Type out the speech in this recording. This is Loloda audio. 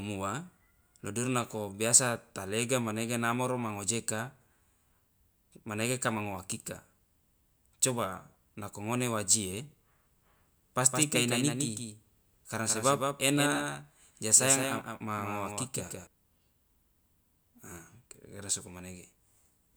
lo duru nako biasa ta lega namoro manege ma ngoujeka manege kama ngoakika coba nako ngone wa jie pasti kai naniki karna sebab ena ja sayang a manga ngoakika a kira sokomanege.